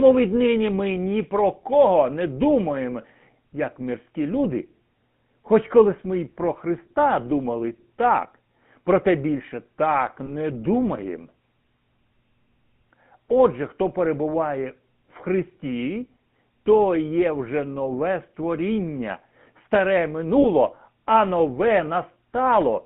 віднині ми ні про кого не думаємо, як мирські люди. Хоч колись ми й про Христа думали так. Проте більше так не думаємо. Отже, хто перебуває в Христі, то є вже нове створіння, старе минуло, а нове настало.